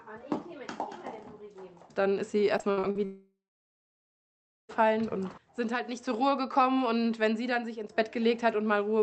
Dann ist sie erstmal irgendwie hergefallen und sind halt nicht zur Ruhe gekommen. Und wenn sie dann sich ins Bett gelegt hat und mal Ruhe